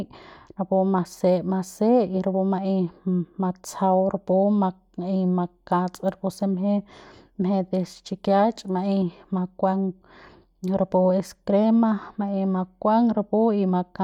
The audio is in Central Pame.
napu mase masei y rapu maei matsjau rapu ma maei makats rapu se mje mje de xikiach maei makuang rapu es crema maei makuang rapu y makats